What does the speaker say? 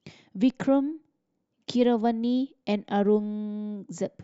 Vikram Keeravani and Aurangzeb